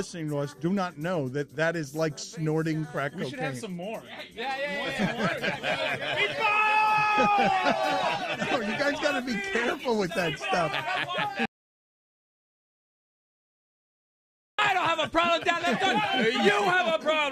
listening to us do not know that that is like snorting crack we cocaine. We should have some more. Yeah, yeah, yeah. yeah, yeah. yeah. no, you guys got to be careful with that stuff. I don't have a problem down there. You have a problem.